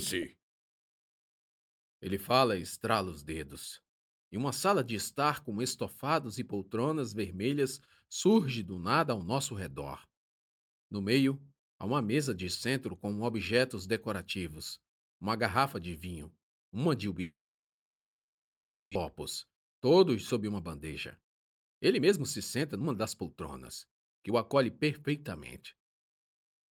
Ele fala e estrala os dedos. E uma sala de estar com estofados e poltronas vermelhas surge do nada ao nosso redor. No meio, há uma mesa de centro com objetos decorativos, uma garrafa de vinho, uma de copos, todos sob uma bandeja. Ele mesmo se senta numa das poltronas, que o acolhe perfeitamente.